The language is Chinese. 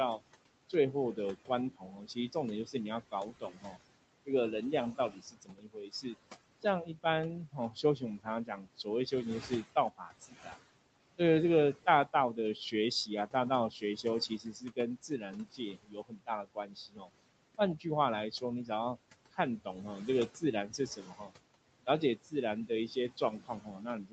到最后的关头哦，其实重点就是你要搞懂哈，这个能量到底是怎么一回事。像一般哈修行，我们常常讲所谓修行就是道法自然，所以这个大道的学习啊，大道学修其实是跟自然界有很大的关系哦。换句话来说，你只要。看懂哈，这个自然是什么哈？了解自然的一些状况哈，那你就去